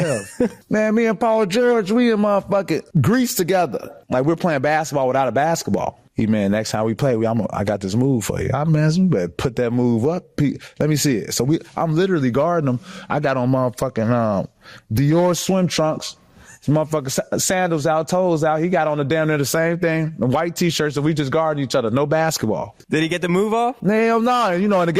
Bev. Man, me and Paul George, we in motherfucking grease together. Like we're playing basketball without a basketball. He man, next time we play, we, I'm a, I got this move for you. I man, you put that move up. Let me see it. So we, I'm literally guarding him. I got on motherfucking um, Dior swim trunks. This motherfucker sandals out, toes out. He got on the damn near the same thing. White t-shirts and we just guarding each other. No basketball. Did he get the move off? Hell no. Nah. You know, in the